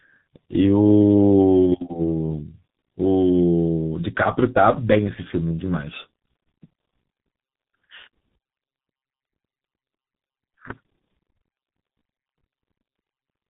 E o, o, o DiCaprio tá bem nesse filme demais.